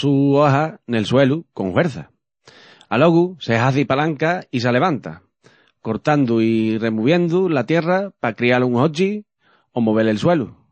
su oja nel suelu con huerça, alogu se hazi palanca i s'alevanta, cortandu i removiendu la tierra pa crial un hochi o movel el suelu.